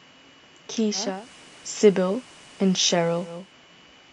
Keesha Sybil and Sherryl